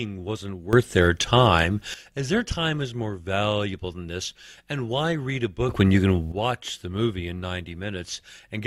wasn't worth their time, as their time is more valuable than this. And why read a book when you can watch the movie in 90 minutes and